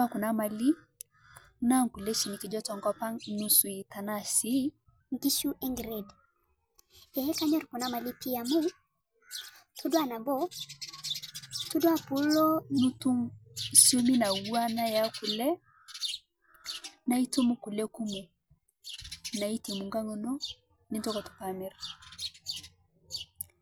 kunaa mali naa nkulieshii nikijo tokopang' nusui tanaa sii nkishu eekired, eeeh kanyor kunaa malii amuu todua naboo todua puulo nutum siomi nawua ana eeh kule naaitum kule kumoo naitemu nkang' inoo nitoki aitoki amri